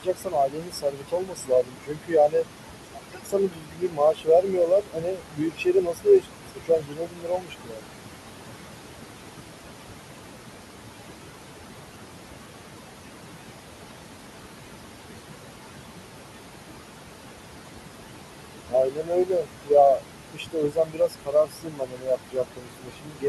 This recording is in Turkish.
yapacaksan ailenin serveti olması lazım. Çünkü yani Sen sana düzgün bir maaş vermiyorlar. Hani büyük şehirde nasıl yaşarsın? Şu an 20 bin lira olmuş kiralar. Aynen öyle. Ya işte o yüzden biraz kararsızım ben de ne yapacağım konusunda. Şimdi gemi